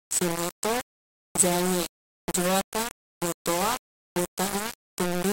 sinoto, jange, joata, motoa, butanga, tumding,